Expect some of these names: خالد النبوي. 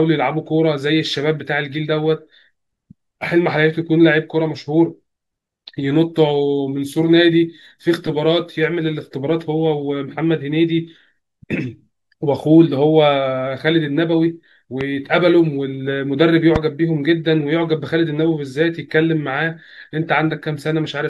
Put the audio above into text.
يلعبوا كوره زي الشباب بتاع الجيل دوت حلم حياته يكون لعيب كوره مشهور ينطوا من سور نادي في اختبارات يعمل الاختبارات هو ومحمد هنيدي واخوه اللي هو خالد النبوي ويتقابلوا والمدرب يعجب بيهم جدا ويعجب بخالد النبوي بالذات يتكلم معاه انت عندك كام سنه مش عارف